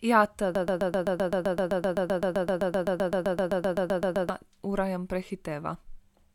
Ja, tega, ura jim prehiteva.